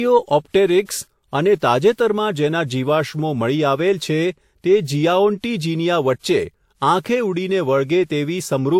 ઓપટેરીક્સ અને તાજેતરમાં જેના જીવાશ્મો મળી આવેલ છે, તે ઝીઆઓન્ટીજિનિઆ વચ્ચે, આંખે ઊડીને વળગે તેવી સમરુપતા